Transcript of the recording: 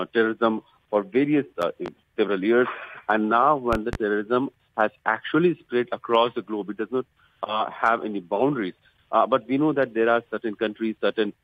uh, for various uh, several years, and now when the terrorism has actually spread across the globe, it does not uh, have any boundaries. Uh, but we know that there are certain countries, certain